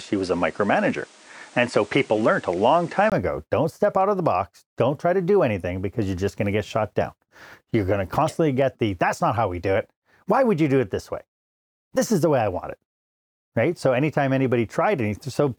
she was a micromanager and so people learned a long time ago don't step out of the box don't try to do anything because you're just going to get shot down you're going to constantly get the, that's not how we do it. Why would you do it this way? This is the way I want it. Right. So anytime anybody tried anything, so